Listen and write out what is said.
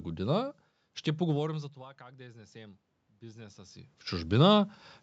година. Ще поговорим за това как да изнесем бизнеса си в чужбина, какви